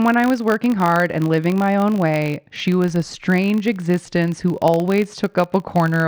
when I was working hard and living my own way, she was a strange existence who always took up a corner